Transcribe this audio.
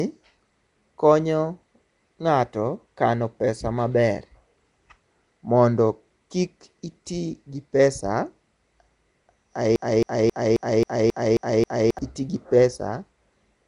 konyo ng'ato kano pesa maber, mondo kik itigi pesa ahinya itigi pesa